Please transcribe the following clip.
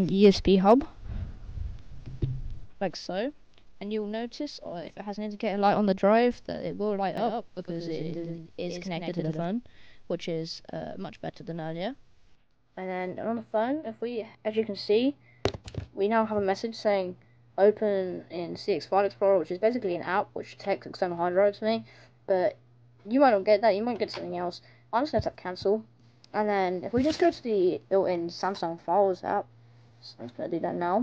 USB hub, like so. And you'll notice, or uh, if it has an indicator light on the drive, that it will light up because it is connected to the phone, which is uh, much better than earlier. And then on the phone, if we, as you can see, we now have a message saying open in CX File Explorer, which is basically an app which takes external hard drives for me. But you might not get that, you might get something else. I'm just going to tap cancel. And then if we just go to the built-in Samsung Files app, so I'm just going to do that now.